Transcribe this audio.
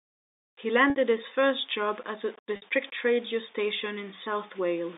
He landed his first job at a district radio station in south Wales.